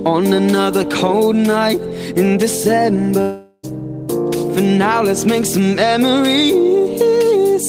On another cold night in December For now let's make some memories